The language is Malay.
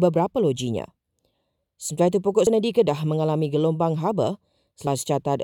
beberapa lojinya. Sementara itu, pokok sena di Kedah mengalami gelombang haba selepas catat